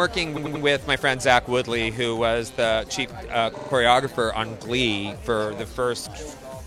working with my friend Zach Woodlee, who was the chief uh, choreographer on Glee for the first